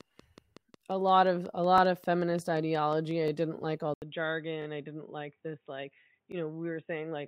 a lot of a lot of feminist ideology. I didn't like all the jargon. I didn't like this like you know we were saying like